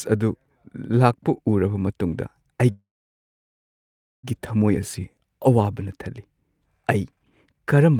ꯑꯗꯨ ꯂꯥꯛꯄ ꯎꯔꯕ ꯃꯇꯨꯡꯗ ꯑꯩꯒꯤ ꯊꯝꯃꯣꯏ ꯑꯁꯤ ꯑꯋꯥꯕꯅ ꯊꯜꯂꯤ꯫ ꯑꯩ ꯀꯔꯝꯕ